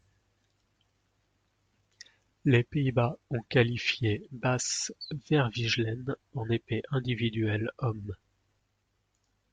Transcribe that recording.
Les Pays-Bas ont qualifié Bas Verwijlen en épée individuelle hommes.